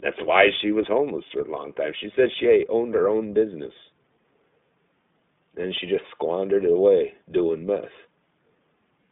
That's why she was homeless for a long time. She said she owned her own business. And she just squandered it away doing meth